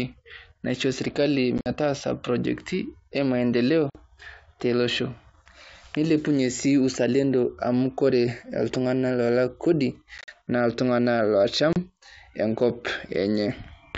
nashoo sirkali metaasa projekitii e maendeleo te loosho. Neilebunye si uzalendo amu kore iltung'anak laalak koodi nee iltung'anak lochaam enkop enye.